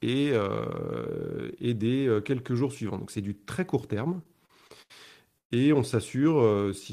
et, euh, des euh, quelques jours suivants. Donc c'est du très court terme. Et on s'assure, si